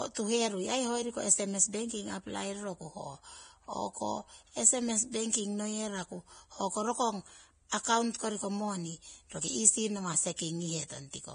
tuherui hoyori ko sms banking ngeyeraku hoko rokong account koriko moni noki easy ngawah sekingihetong tiko